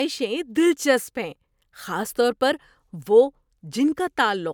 نمائشیں دلچسپ ہیں، خاص طور پر وہ جن کا تعلق